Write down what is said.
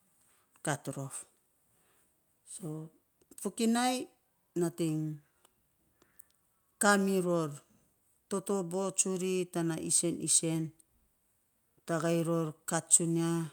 kat rof, sa fokinai nating kaa miro totobo tsuri, tana isen isen tagei ror kat tsunia,